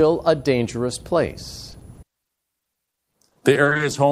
still a dangerous place. The area is home